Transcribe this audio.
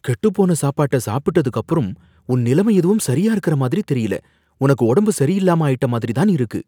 கெட்டுப் போன சாப்பாட்டை சாப்பிட்டதுக்கு அப்புறம் உன் நிலமை எதுவும் சரியா இருக்கற மாதிரி தெரியல, உனக்கு உடம்பு சரியில்லாம ஆயிட்ட மாதிரி தான் இருக்கு.